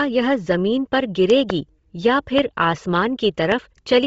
यह ज़मीन पर गिरेगी या फिर आसमान की तरफ चली